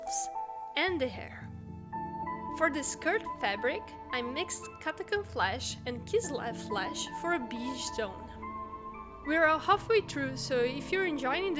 and the hair. For the skirt fabric, I mixed Catachan Flesh and Kislev Flesh for a beige tone. We are halfway through, so if you're enjoying